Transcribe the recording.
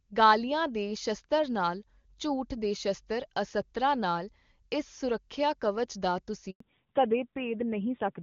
ਗਾਲ਼ੀਆਂ ਦੇ ਸ਼ਸਤਰ ਨਾਲ, ਝੂਠ ਦੇ ਸ਼ਸਤਰ ਅਸਤਰਾਂ ਨਾਲ ਇਸ ਸੁਰੱਖਿਆ ਕਵਚ ਦਾ ਤੁਸੀਂ ਕਦੇ ਭੇਦ ਨਹੀਂ ਸਕਦੇ